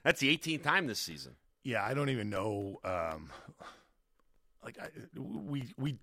That's the 18th time this season yeah, I don't even know. Um, like I, we we